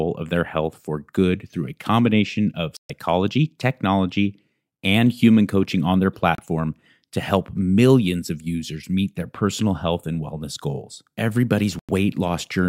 of their health for good through a combination of psychology technology and human coaching on their platform to help millions of users meet their personal health and wellness goals. Everybody's weight loss